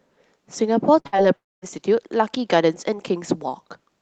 Singapore Tyler Institute Lucky Gardens and King's Walk